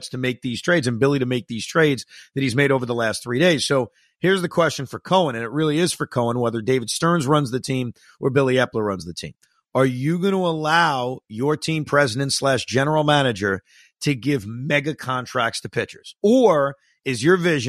to make these trades and Billy to make these trades that he's made over the last three days. So here's the question for Cohen, and it really is for Cohen whether David Stearns runs the team or Billy Eppler runs the team. Are you going to allow your team president slash general manager to give mega contracts to pitchers? Or is your vision,